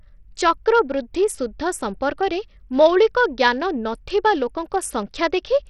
ଚକ୍ରବୃଦ୍ଧି ସୁଧ ସମ୍ପର୍କରେ ମୌଳିକ ଜ୍ଞାନ ନଥିବା ଲୋକଙ୍କ ସଂଖ୍ୟା ଦେଖି